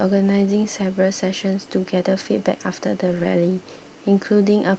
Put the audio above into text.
organising several sessions to gather feedback after the Rally including a